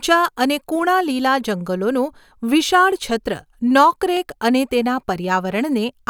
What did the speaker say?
ઊંચા અને કુણા લીલા જંગલોનું વિશાળ છત્ર નોકરેક અને તેના પર્યાવરણને